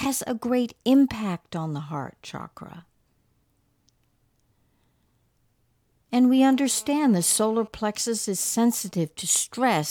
has a great impact on the heart chakra. And we understand the solar plexus is sensitive to stress